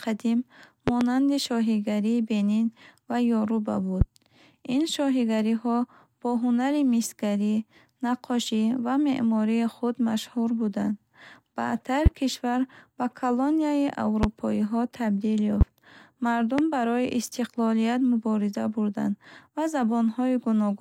қадим, монанди шоҳигарии Бенин ва Йоруба буд. Ин шоҳигариҳо бо ҳунари мисгарӣ, наққошӣ ва меъмории худ машҳур буданд. Баъдтар кишвар ба колонияи аврупоиҳо табдил ёфт. Мардум барои истиқлолият мубориза бурданд ва забонҳои гуногунро